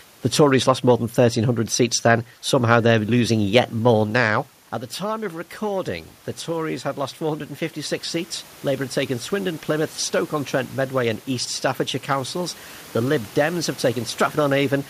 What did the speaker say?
The Tories lost more than 1,300 seats then. Somehow they're losing yet more now. At the time of recording, the Tories had lost 456 seats. Labour had taken Swindon, Plymouth, Stoke-on-Trent, Medway and East Staffordshire councils. The Lib Dems have taken Stratford-on-Avon,